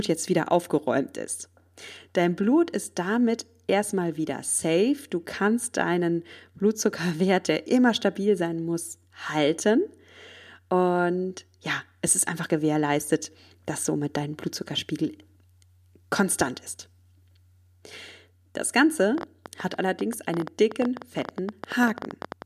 jetzt wieder aufgeräumt ist. Dein Blut ist damit erstmal wieder safe. Du kannst deinen Blutzuckerwert, der immer stabil sein muss, halten. Und ja, es ist einfach gewährleistet, dass somit dein Blutzuckerspiegel konstant ist. Das Ganze hat allerdings einen dicken, fetten Haken.